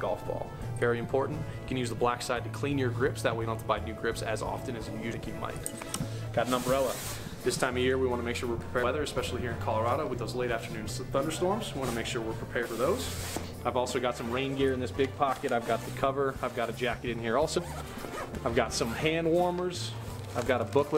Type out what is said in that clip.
golf ball. Very important. You can use the black side to clean your grips, that way you don't have to buy new grips as often as you usually think you might. Got an umbrella. This time of year, we want to make sure we're prepared weather, especially here in Colorado. We get those late afternoon thunderstorms. We want to make sure we're prepared for those. I've also got some rain gear in this big pocket. I've got the cover. I've got a jacket in here also. I've got some hand warmers, I've got a booklet